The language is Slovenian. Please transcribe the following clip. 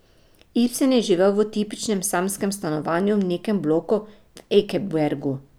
Ibsen je živel v tipičnem samskem stanovanju v nekem bloku v Ekebergu.